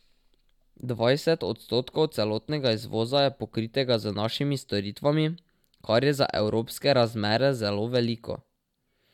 Dvajset odstotkov celotnega izvoza je pokritega z našimi storitvami, kar je za evropske razmere zelo veliko.